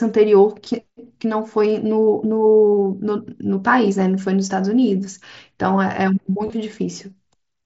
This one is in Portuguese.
anterior que que não foi no, no, no, no país, né? Não foi nos Estados Unidos. Então é, é muito difícil.